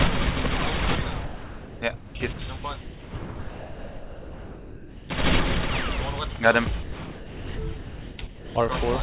Yeah, he's. One. one Got him. R4,